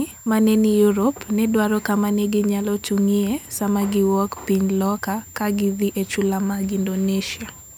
ma ne ni Europe ne dwaro kama ne ginyalo chung'ie sama giwuok Piny loka ka gidhi e chula mag Indonesia.